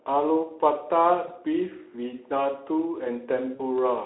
Alu Beef Vindaloo and Tempura